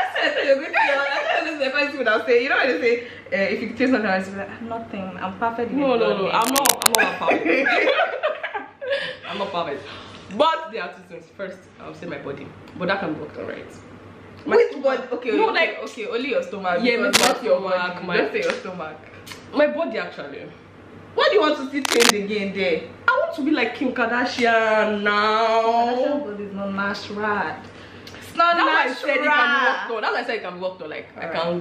you're going to be like, I don't know say. You know what they say? Uh, if you could change something, I'll nothing. I'm perfect. No, no, no. I'm not. I'm not perfect. I'm not perfect. But there are two things. First, I'll say my body, but that can be worked on, right? My Wait, what? okay, no, okay, like okay, only your stomach. Yeah, not your stomach. My, just say your stomach. My body actually. What do you want to see change again there? I want to be like Kim Kardashian now. Kardashian body is not natural. It's not That's natural. Why I said it can be worked That's why I said it can be worked Like all I right. can